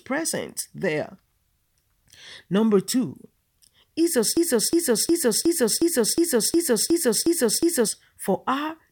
present there. Number two, is a for our